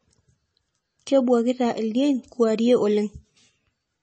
Kebwuakita ldein kuarie oleng